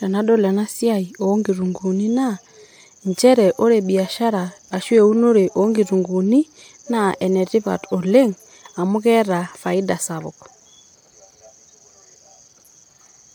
tenadol ena siai oonkitunguni naa nchere ore biashara ashu eunore oonkitunguni naa ene tipat oleng amu keeta faida sapuk.